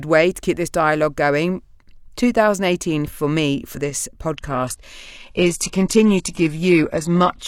way to keep this dialogue going. 2018 for me, for this podcast, is to continue to give you as much